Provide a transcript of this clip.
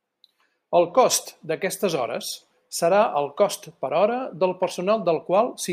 El cost d'aquestes hores serà el cost per hora del personal del qual